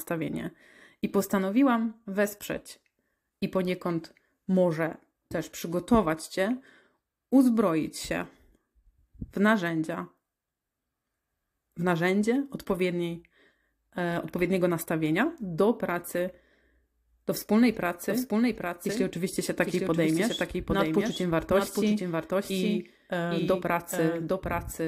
nastawienie. I postanowiłam wesprzeć i poniekąd może też przygotować cię, uzbroić się w narzędzia, w narzędzie odpowiedniej, e, odpowiedniego nastawienia do pracy, do wspólnej pracy, jeśli oczywiście się takiej podejmiesz, nad poczuciem wartości i e, do pracy